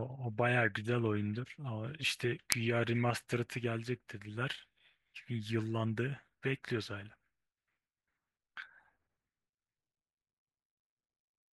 o bayağı güzel oyundur. Ama işte güya remastered'ı gelecek dediler. Çünkü yıllandı. Bekliyoruz hala.